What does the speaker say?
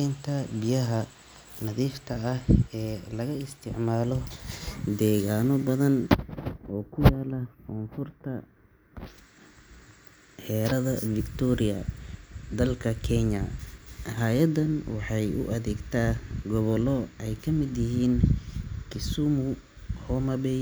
maaraynta biyaha nadiifta ah ee laga isticmaalo deegaanno badan oo ku yaalla koonfurta harada Victoria ee dalka Kenya. Hay’addan waxay u adeegtaa gobollo ay ka mid yihiin Kisumu, Homa Bay,